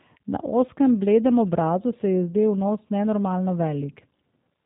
Na ozkem, bledem obrazu se je zdel nos nenormalno velik.